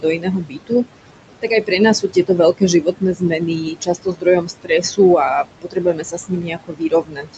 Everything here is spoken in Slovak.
do iného bytu, tak aj pre nás sú tieto veľké životné zmeny často zdrojom stresu a potrebujeme sa s ním nejako vyrovnať.